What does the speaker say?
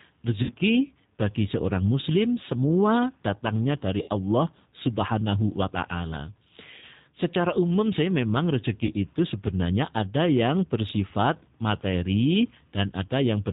Rezeki bagi seorang muslim semua datangnya dari Allah Subhanahu wa taala. Secara umum saya memang rezeki itu sebenarnya ada yang bersifat materi dan ada yang